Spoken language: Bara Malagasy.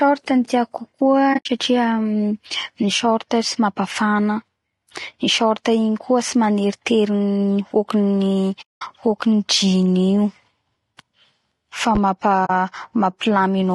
Short ny tiako kokoa satria ny short tsy mapafana; i short igny koa tsy maneritery kany hokany jean io fa mapilamy anao